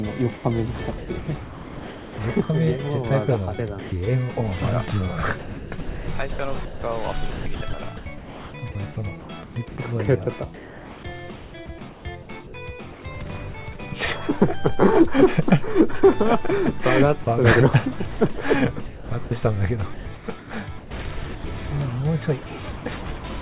4日目にしたって4日目絶対来るのームオーバー2最初の2日は遊びすぎたからどこやったのトリップバイやっちゃった爆発したんだけど爆発したんだけどもうちょい